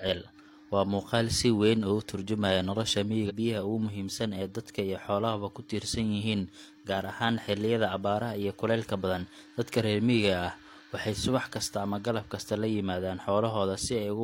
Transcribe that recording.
ceel. Waa muuqaal si weyn uga tarjumaya nolosha miyiga biyaha ugu muhiimsan ee dadka iyo xoolahaba ku tiirsan yihiin, gaar ahaan xilliyada abaaraha iyo kuleylka badan. Dadka reer miyiga ah waxay subax kasta ama galab kasta la yimaadaan xoolahooda si ay uga